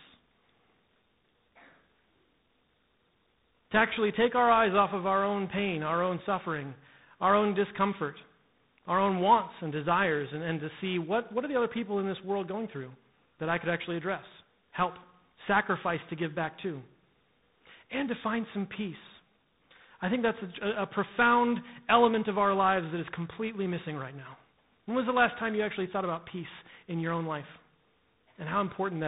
To actually take our eyes off of our own pain, our own suffering, our own discomfort, our own wants and desires, and, and to see what, what are the other people in this world going through that I could actually address, help, sacrifice to give back to, and to find some peace. I think that's a, a profound element of our lives that is completely missing right now. When was the last time you actually thought about peace in your own life and how important that